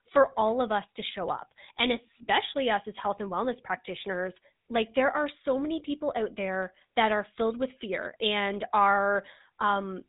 for all of us to show up, and especially us as health and wellness practitioners. Like, there are so many people out there that are filled with fear and are, um,